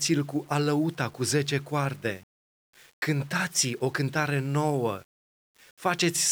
cu alăuta, cu zece coarde. Cântați o cântare nouă, faceți